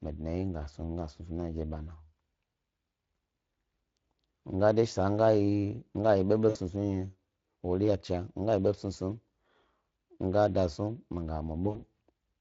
mi dnawye miga snu nana de bena, mi dye sa mi ga yi ɓoɓo snusnu yna wune ynacha, miga snu nana de bena, mi dye sa mi ga yi ɓoɓo snusnu yna wure yna cha, miga yiɓo snusnu mi ga da snu mi ga mu ɓo,